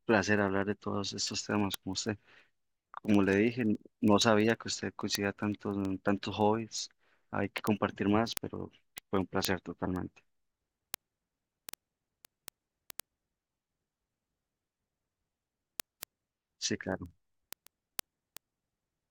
placer hablar de todos estos temas con usted. Como le dije, n- no sabía que usted coincidía tanto en tantos hobbies. Hay que compartir más, pero fue un placer totalmente. Sí, claro,